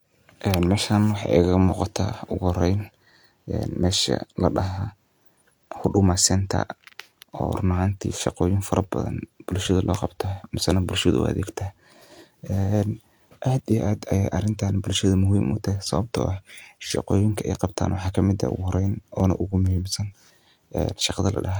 Eeh, meesha maxay eega muuqata ah u guurayn? Yeen meesha la dhaha. Huduma Centre ah oo hor macaanti shaqooyin farabadan bulshada la qabto masana bulshadu waa adigta. Eeen, cad iyo cad ayaa arintaan bulshadu muhiim u tahay sababtoo ah: shaqooyinka ay qabtaan waxa kamida u guurayn oo na ugu muhiimsan ee shaqada la dhaha,